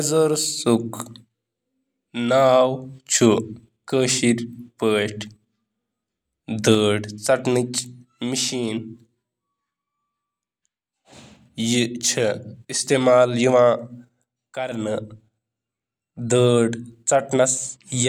Razor کَمہِ مقصدٕچ کٲم چھِ کران؟ ریزرُک مقصد چھُ دراصل داڑھی ژٹنٕچ مِشیٖن تہٕ یہِ چھُ ریش پوٗرٕ کرنہٕ خٲطرٕ استعمال یِوان